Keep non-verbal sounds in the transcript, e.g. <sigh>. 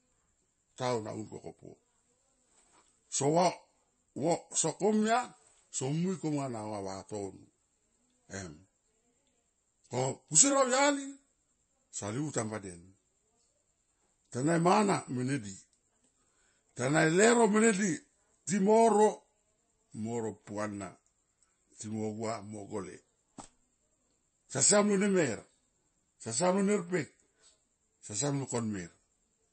town aun kokopo. <hesitation> so komia som mui konga na au va vatono em ko kusier au yali sa livu tamba den tana e mana mene di tana e leuro mene di timoro, mo ro puana ntimo gua mo gole sa siam lo nemer sasiam lo ner pek sa siam lo konmen.